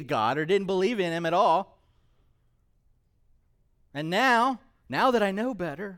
God or didn't believe in him at all. And now, now that I know better,